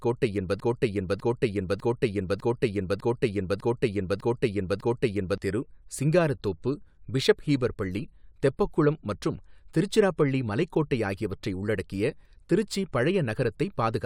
தெரு, Singarathoppu, bishop Heber பள்ளி, தெப்பக்குளம் மற்றும் திருச்சிராப்பள்ளி மலைக்கோட்டை ஆகியவற்றை உள்ளடக்கிய திருச்சி பழைய நகரத்தை